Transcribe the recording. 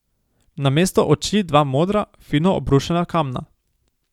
Namesto oči dva modra, fino obrušena kamna.